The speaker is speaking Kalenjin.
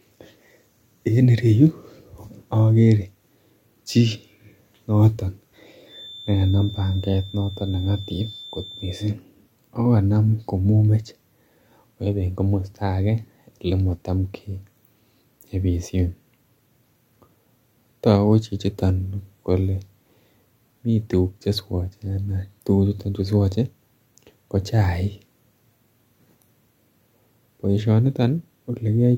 en ireyu okere jii noton nekenam panget noton nengatip kot missing oo kanam komumech, kayeben komosto ake ole matam keyepishen tokuu ko jijiton kole mitukuk jeswoje oo tukujuton juu swoje ko chaik poishoniton ko ole kiyoyto